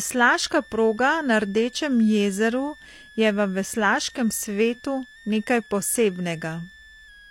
Veslaška proga na Rdečem jezeru je v veslaškem svetu nekaj posebnega.